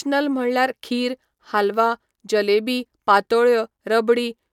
म्हणल्यार खीर, हालवा, जलेबी, पातोळ्यो, रबडी,